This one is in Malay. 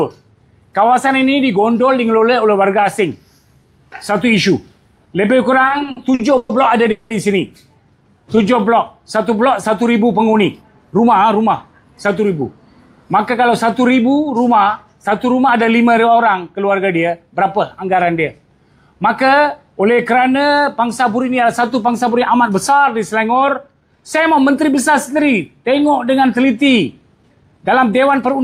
Kawasan ini digondol dikelola oleh warga asing. Satu isu. Lebih kurang tujuh blok ada di sini. Tujuh blok. Satu blok satu ribu penghuni. Rumah, ah, rumah. Satu ribu. Maka kalau satu ribu rumah, satu rumah ada lima orang keluarga dia, berapa anggaran dia? Maka oleh kerana pangsa buri ini adalah satu pangsa buri amat besar di Selangor, saya mau menteri besar sendiri tengok dengan teliti dalam dewan